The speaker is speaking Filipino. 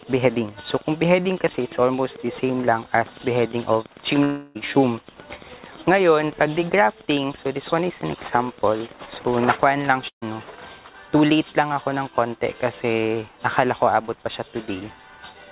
beheading. So, kung beheading kasi, it's almost the same lang as beheading of chimnocalcium. Ngayon, pag grafting, so this one is an example. So, nakuan lang siya, no? Too late lang ako ng konti kasi akala ko abot pa siya today.